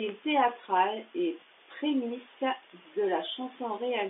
théâtral est un prémisse de la chanson